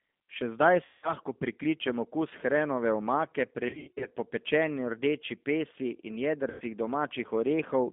Še zdaj lahko prikličem okus hrenove omake, prelite po pečeni rdeči pesi in jedrcih domačih orehov,